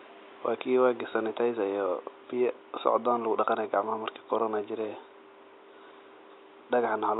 waa ki wagi serniterza iyo biyo socdaan lagudaqani jire dagaxna waxa